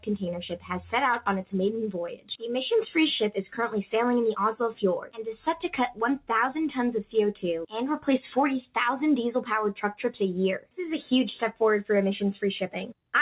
container ship has set out on its maiden voyage. The emissions free ship is currently sailing in the Oslo Fjord and is set to cut 1,000 tons of CO2 and replace 40,000 diesel powered truck trips a year. This is a huge step forward for emissions free shipping. Aye,